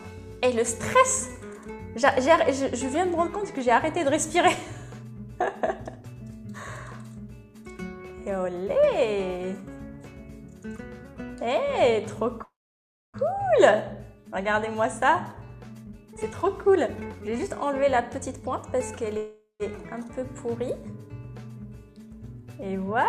et le stress je, je, viens de me rendre compte que j'ai arrêté de respirer. Oh Eh, trop cool Regardez-moi ça C'est trop cool J'ai juste enlevé la petite pointe parce qu'elle est un peu pourrie. Et